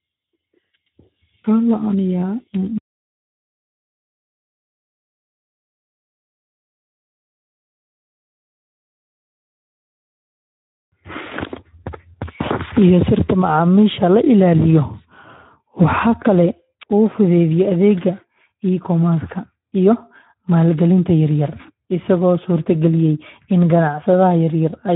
macaamiisha la ilaaliyo, waxa kale oo uu fududeeyay adeegga E-commerce-ka iyo maalgelinta yaryar, isagoo suurta galiyay in ganacsatada yaryar ay